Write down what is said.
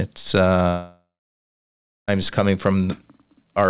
it's uh, sometimes coming from our